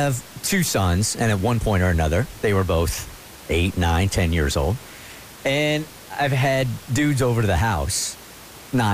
two sons, and at one point or another, they were both eight, nine, ten years old. And I've had dudes over to the house, nine,